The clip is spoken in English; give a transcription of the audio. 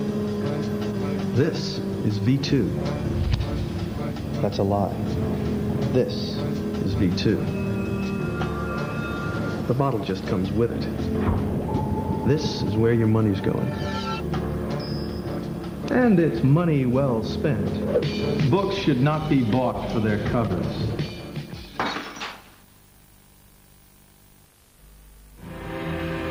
This is V2. That's a lie. This is V2. The bottle just comes with it. This is where your money's going. And it's money well spent. Books should not be bought for their covers.